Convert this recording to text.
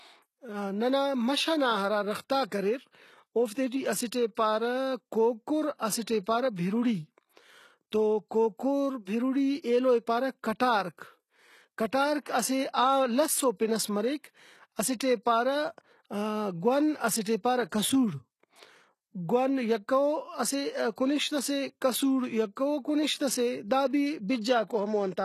ننا مَش ئنا ہرا درختاک اریر اوفتے ٹی اسٹ ئے پارہ کوکر اسٹے پارہ بِرُڑی تو کوکر بِرُڑی ایلو ئے پارہ کٹارک کٹارک کٹارک اسہ لس او پن ئس مریک اسٹے پارہ گؤن اسٹے پارہ کسوڑ گؤن یکہ او اسہ کُنشت ئسے کسوڑ یکہ او کُنشت ئسے دا بھی بِجاکو ہمو